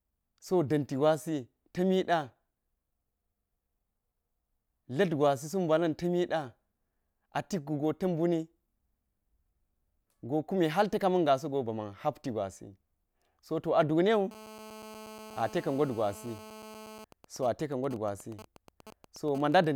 so ɗa̱nti gwa̱si ta̱mida̱ la̱t gwa̱si suk mba̱la̱n tamiɗa, a tikgugo ta̱ buni go kume har ta̱ kamiga̱ sogo ba̱ma̱n hapti gwasi, so a ɗuknewu ate ka̱ got gwasi, so ate ka gotgwasi so mada ɗanti